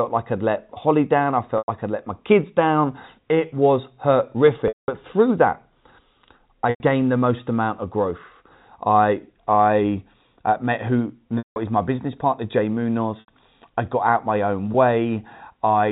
like I'd let Holly down. I felt like I'd let my kids down. It was horrific. But through that, I gained the most amount of growth. I I uh, met who now is my business partner, Jay Munoz. I got out my own way. I